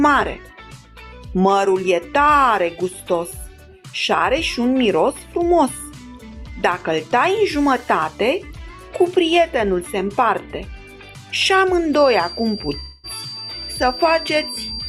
mare. Mărul e tare gustos și are și un miros frumos. Dacă îl tai în jumătate, cu prietenul se împarte. Și amândoi acum puteți să faceți tot